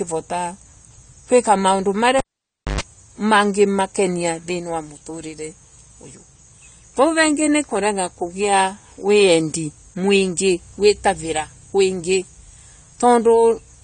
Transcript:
makivota gwika maundu maria mangimakenia thini wa muturiire, vau vengi ni kurega kugia wiendi mwingi. Guitavira kwingi, tondu